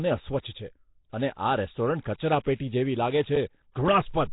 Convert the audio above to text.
અને અસ્વચ્છ છે અને આ રેસ્ટોરન્ટ કચરાપેટી જેવી લાગે છે, ઘૃણાસ્પદ!